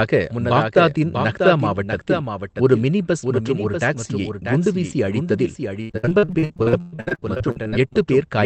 முன்னதாக பாக்தாத்தின் நஹ்தா மாவட்டத்தில் ஒரு மினிபஸ் மற்றும் ஒரு டாக்ஸியை குண்டுவீசி அழித்ததில் ஒன்பது பேர் கொல்லப்பட்டனர் மற்றும் எட்டு பேர்